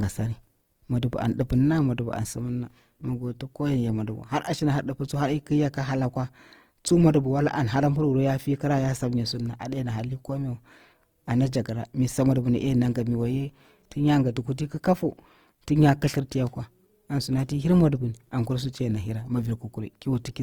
sari, mwadubu an ɗivir na mwadubu an sukwarirna, har ashina ik hala akwa, amma tsu mwadubuni, wala an hara pururu yafi kirari, ki sam nya surna, a ɗena harali komai wa ana jakira. Mi sa mwadubu ni tin ya ga kuti kikafu, tin ya kithirir na, ti ya kwa, anti i hir mwadubu mimi vir ki kuri ki wut ki